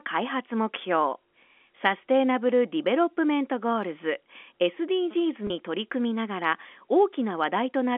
開発目標サステイナブル・ディベロップメント・ゴールズ SDGs に取り組みながら大きな話題とな